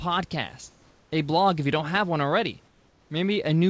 podcast, a blog if you don't have one already, maybe a new